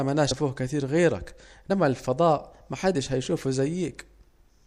ياما ناس شافوه غيرك، إنما الفضاء محدش هيشوفوا زييك